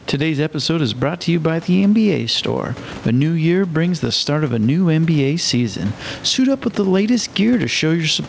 Today's episode is brought to you by the NBA Store. A new year brings the start of a new NBA season. Suit up with the latest gear to show your